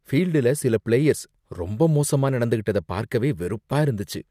ஃபீல்டுல சில பிளேயர்ஸ் ரொம்ப மோசமா நடந்துக்கிட்டத பார்க்கவே வெறுப்பா இருந்தச்சு.